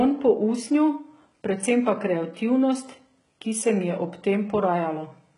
Vonj po usnju, predvsem pa kreativnost, ki se mi je ob tem porajala.